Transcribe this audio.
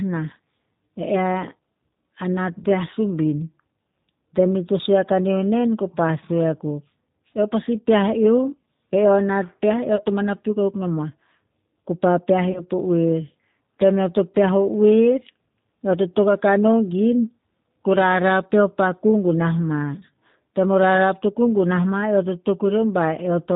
nah eh anat peah sumbin. Tem ito sue a kaneo nen ko pa sue akuk, eo pasi peah eo, eh eo a nat peah eo to mana piuk akuk nomoa. Ko pa peah eo po oer, tem eo to peah o oer, eo to tok akah no gin ko rarav peo pa kuh gunah ma. Tem o rarav to kuh gunah ma eo to tok vuruem ba eo